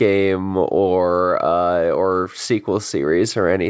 Game or uh, or sequel series or